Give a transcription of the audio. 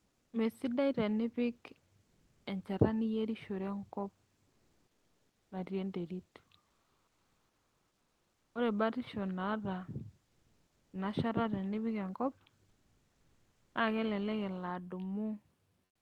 Mesidai tenipik enchata niyerishore enkop natii enterit, ore batisho naata ana inshata tenipik enkop naa kelelek elo adumu